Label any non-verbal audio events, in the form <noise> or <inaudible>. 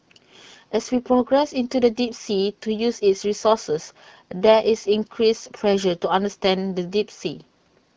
<noise> as we progress into the deep sea to use its resources there is increased pressure to understand the deep sea